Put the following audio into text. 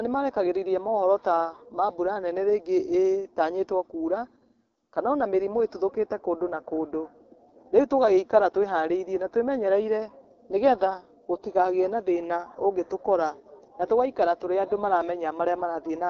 nĩmarekagĩrĩria mohoro ta ma mbura nene rĩngĩ ĩtanyĩtwo kura, kana ona mĩrimũ ĩtuthũkĩte kũndũ na kũndũ, rĩũ tũgaikara twĩharĩirie na twĩmenyereire, nĩgetha gũtikagĩe na thĩna ũngĩtũkora na tũgaikara tũrĩ andũ maramenya marĩa marathiĩ na